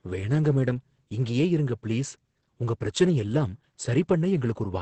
வேணாங்க மேடம்...இங்கேயே இருங்க பிளீஸ், உங்க பிரச்சனைய எல்லாம் சரிபண்ண எங்களுக்கு ஒரு